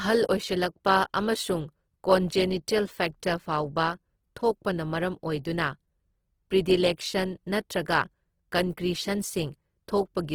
ꯑꯍꯜ ꯑꯣꯏꯁꯜꯂꯛꯄ ꯑꯃꯁꯨꯡ ꯀꯣꯟꯖꯦꯅꯤꯇꯦꯜ ꯐꯦꯛꯇꯔ ꯐꯥꯎꯕ ꯊꯣꯛꯄꯅ ꯃꯔꯝ ꯑꯣꯏꯗꯨꯅ, ꯄ꯭ꯔꯤꯗꯤꯂꯦꯛꯁꯟ ꯅꯠꯇ꯭ꯔꯒ ꯀꯟꯀ꯭ꯔꯤꯁꯟꯁꯤꯡ ꯊꯣꯛꯄꯒꯤꯗꯃꯛ